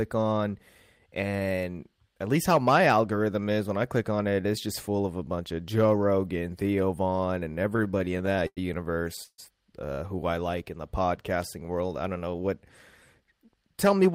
on. And at least how my algorithm is, when I click on it, it's just full of a bunch of Joe Rogan, Theo Von, and everybody in that universe uh, who I like in the podcasting world. I don't know what tell me